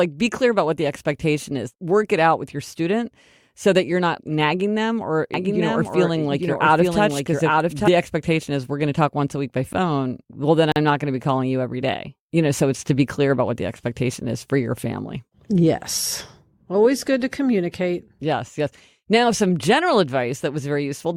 like be clear about what the expectation is. Work it out with your student so that you're not nagging them or you know or feeling like you're out of touch because if the expectation is we're going to talk once a week by phone, well then I'm not going to be calling you every day. You know, so it's to be clear about what the expectation is for your family. Yes. Always good to communicate. Yes, yes. Now, some general advice that was very useful.